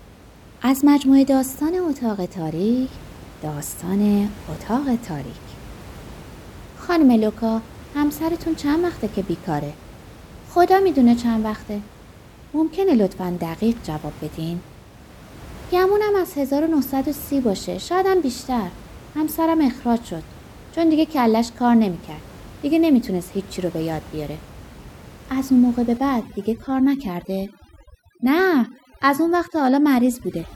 از مجموعه داستان اتاق تاریک داستان اتاق تاریک خانم لوکا همسرتون چند وقته که بیکاره خدا میدونه چند وقته ممکنه لطفا دقیق جواب بدین گمونم از 1930 باشه شایدم بیشتر همسرم اخراج شد چون دیگه کلش کار نمیکرد دیگه نمیتونست هیچی رو به یاد بیاره از اون موقع به بعد دیگه کار نکرده نه از اون وقت حالا مریض بوده.